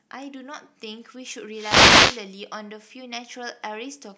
I do not think we should rely solely on the few natural aristocrats